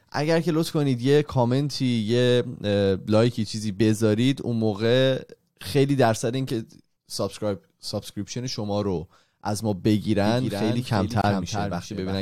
اگر که لطف کنید یه کامنتی یه لایکی چیزی بذارید اون موقع خیلی درصد اینکه سابسکرایب سابسکریپشن شما رو از ما بگیرن خیلی کمتر میشه وقتی ببینن